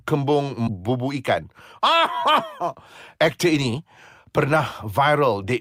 kembung bubu ikan. Aktor ini pernah viral dek